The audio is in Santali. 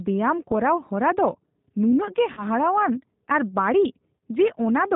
ᱵᱮᱭᱟᱢ ᱠᱚᱨᱟᱣ ᱦᱚᱨᱟ ᱫᱚ ᱱᱩᱱᱟᱹᱜ ᱜᱮ ᱦᱟᱦᱟᱲᱟᱣᱟᱱ ᱟᱨ ᱵᱟᱹᱲᱤᱡ ᱡᱮ ᱚᱱᱟ ᱫᱚ